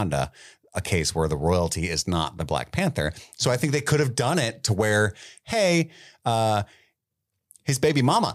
Wakanda, a case where the royalty is not the Black Panther. So I think they could have done it to where, hey, uh, his baby mama